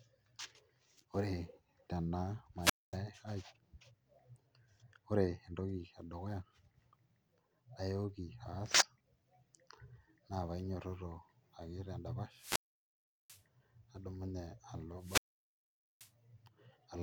Ore tena manyare aai ore entoki edukuya nayooki aas naa painyiototo ake tendapash nadumunye alo alo